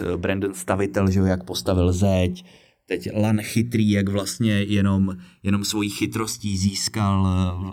eh, Brandon Stavitel, že jo, jak postavil zeď, teď Lan chytrý, jak vlastně jenom, jenom svojí chytrostí získal